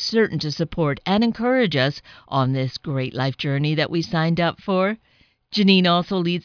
certain to support and encourage us on this great life journey that we signed up for. Geneen also leads